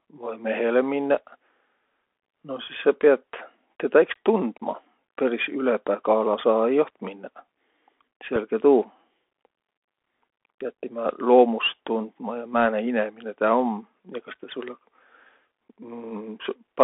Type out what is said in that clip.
vai mehele minnäq, no sis sa piät tedä iks tundma. Peris ülepääkaala saa-ai joht minnäq, selge tuu. Piät timä loomust tundma ja määne inemine tä um ja kas tä sullõ s-